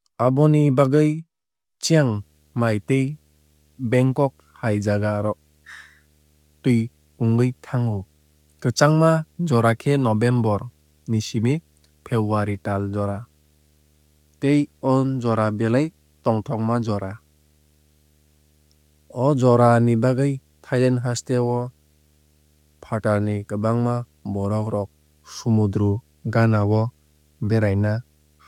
Aboni bagwui chiang mai tei bangkok hai jaga rok twui pungwui thango. Kwchangma jora khe november ni simi february tal jora tei o jora belai tongthokma jora. O jora ni bagwui thailand haste o fatarni kwbangma borok rok somudro gana o beraina